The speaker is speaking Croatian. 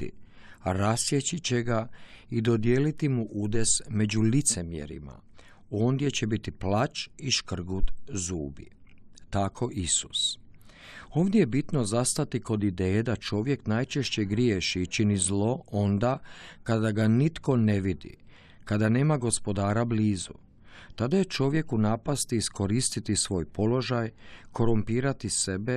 a rasjeći će ga i dodijeliti mu udes među licemjerima. Ondje će biti plać i škrgut zubi. Tako Isus. Ovdje je bitno zastati kod ideje da čovjek najčešće griješi i čini zlo onda kada ga nitko ne vidi, kada nema gospodara blizu. Tada je čovjek u napasti iskoristiti svoj položaj, korumpirati sebe